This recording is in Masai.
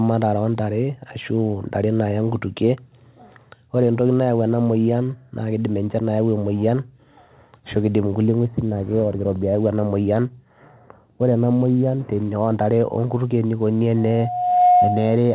eramatare oo ntare nayaa nkutukie oree entokii nayau ena moyian naa keyau enchan oree enaa moyian enekonii tenebakii